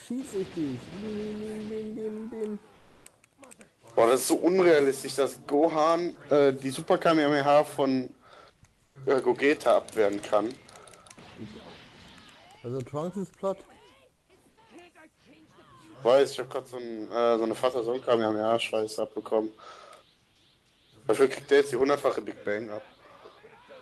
zerschieße ich dich. Boah, das ist so unrealistisch, dass Gohan äh, die Super Kamehameha von äh, Gogeta abwehren kann. Also Trunks ist platt. Ich weiß, ich hab grad so, ein, äh, so eine vater sohn kamehameha scheiße abbekommen. Dafür kriegt der jetzt die hundertfache Big Bang ab.